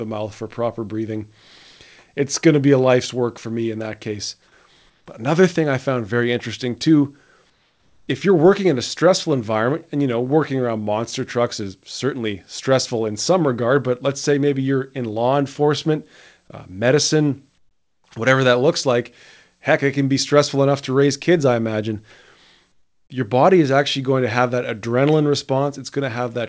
the mouth for proper breathing. It's going to be a life's work for me in that case. But another thing I found very interesting too if you're working in a stressful environment, and you know, working around monster trucks is certainly stressful in some regard, but let's say maybe you're in law enforcement, uh, medicine, whatever that looks like. Heck, it can be stressful enough to raise kids, I imagine your body is actually going to have that adrenaline response. It's going to have that